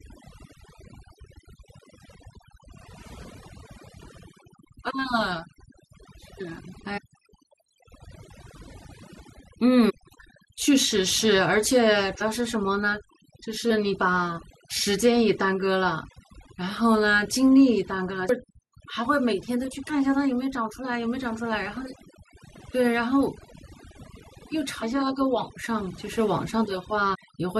嗯，是，哎，嗯，确实是，而且主要是什么呢？就是你把时间也耽搁了，然后呢，精力也耽搁了，是还会每天都去看一下它有没有长出来，有没有长出来，然后对，然后又查一下那个网上，就是网上的话也会